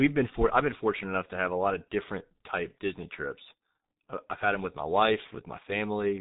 we've been for I've been fortunate enough to have a lot of different type Disney trips. I've had them with my wife, with my family,